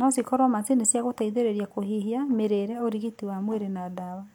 No cikoro macini cia gũteithĩrĩria kũhihia, mĩrĩre, ũrigiti wa mwĩrĩ na ndawa.